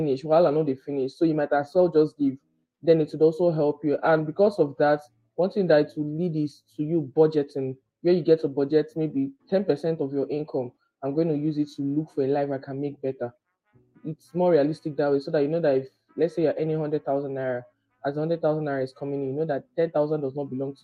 finish, I know the finish. So you might as well just give. Then it would also help you. And because of that, one thing that will lead is to you budgeting, where you get a budget maybe 10% of your income. I'm going to use it to look for a life I can make better. It's more realistic that way, so that you know that if let's say you're earning hundred thousand naira, as hundred thousand naira is coming in, you know that ten thousand does not belong to